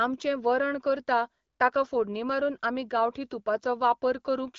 आमचें वरण करतां ताका फोडणीं मारून आमीं गांवठी तुपाचो वापर करूंक